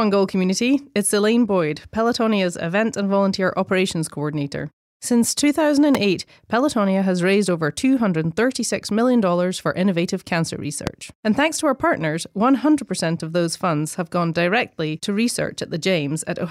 Goal community. It's Elaine Boyd, Pelotonia's Event and Volunteer Operations Coordinator. Since 2008, Pelotonia has raised over $236 million for innovative cancer research. And thanks to our partners, 100% of those funds have gone directly to research at the James at